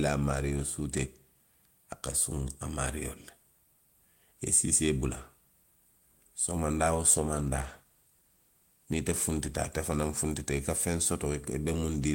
la a maario suutee, a ka suŋ a maario le la. i ye siisee bula, somondaa woo somondaa. niŋ ite funtita, afanaŋ funtita, i ye feŋ soto i be miŋ dii